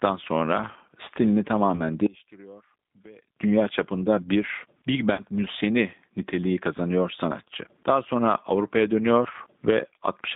sonra stilini tamamen değiştiriyor ve dünya çapında bir big band müzisyeni niteliği kazanıyor sanatçı. Daha sonra Avrupa'ya dönüyor ve 66